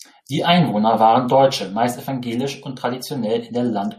Die Einwohner waren Deutsche, meist evangelisch und traditionell in der Land-